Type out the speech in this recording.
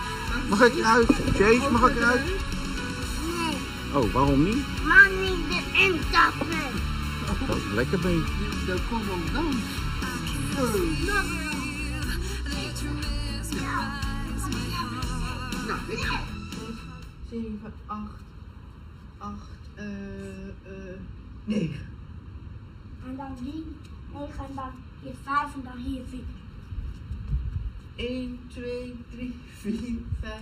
mag ik eruit? Chase, eh, mag ik eruit? Nee. Oh, waarom niet? Mag niet erin tappen. Dat is lekker beetje. Dat komt ook dans. Nou, ik...